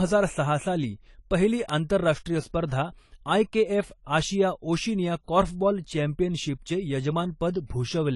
हजार सहा साली पहिली आंतरराष्ट्रीय स्पर्धा, आयकेएफ आशिया ओशिनिया कॉर्फबॉल चॅम्पियनशिपचे यजमानपद भूषवले.